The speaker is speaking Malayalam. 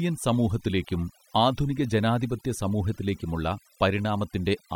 സമൂഹത്തിലേക്കും ആധുനിക ജനാധിപത്യസമൂഹത്തിലേക്കുമുള്ള പരിണാമത്തിന്റെ